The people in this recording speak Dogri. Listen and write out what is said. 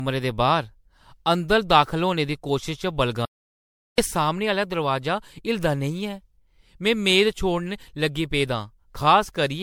कमरे दे बाह्‌र अंदर दाखल होने दी कोशशा च बलगा ते सामना दरोआजा हिलदा नेईं ऐ! में मेद छोड़न लगी पेदा आं , खास करियै